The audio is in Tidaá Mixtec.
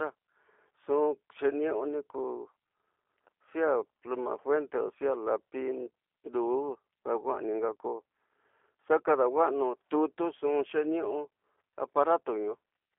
nxu xeniu ñxu sea pl afuente o sea lapi kudu xa wixí inña ko xa kadawaanu titu nxu xeniu aparato ñu